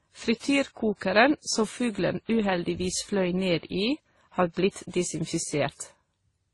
Frityrkokeren som fuglen uheldigvis fløy ned i har blitt desinfisert.